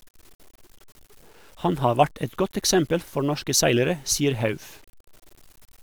Han har vært et godt eksempel for norske seilere , sier Hauff.